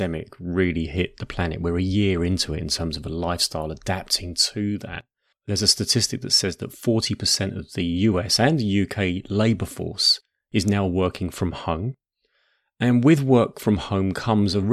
really hit the planet. We're a year into it in terms of a lifestyle adapting to that. There's a statistic that says that 40% of the US and UK labour force is now working from home. And with work from home comes a